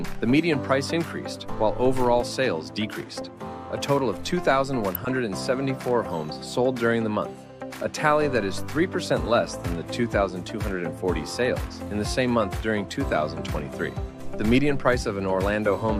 the median price increased while overall sales decreased. A total of 2,174 homes sold during the month, a tally that is 3% less than the 2,240 sales in the same month during 2023. The median price of an Orlando home